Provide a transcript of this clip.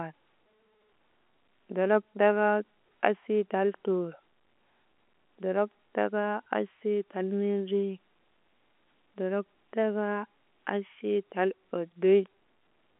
dolok dakaa asii tal tuur, dolok dakaa asii tal mendrii, dolok dakaa asii tal oddoy,